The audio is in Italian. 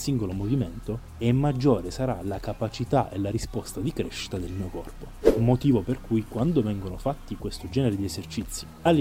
singolo movimento e maggiore sarà la capacità e la risposta di crescita del mio corpo. Motivo per cui quando vengono fatti questo genere di esercizi